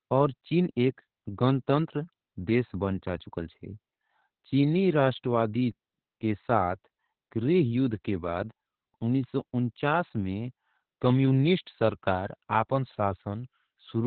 और चीन। एक गणतंत्र राज्य बन जा चुकल छे चीन राष्ट्रवादी के। कम्युनिस्ट के साथ अपन राज शुरू